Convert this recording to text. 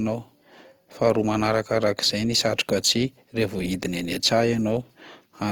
faharoa manarakarak'izay ny satroka tsihy raha vao hidina eny an-tsaha ianao; ary